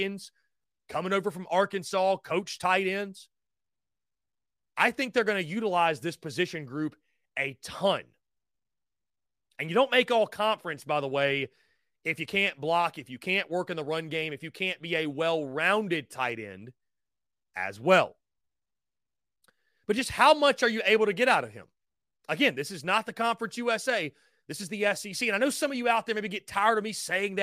coming over from Arkansas, coach tight ends. I think they're going to utilize this position group a ton. And you don't make all conference, by the way, if you can't block, if you can't work in the run game, if you can't be a well rounded tight end as well. But just how much are you able to get out of him? Again, this is not the Conference USA. This is the SEC. And I know some of you out there maybe get tired of me saying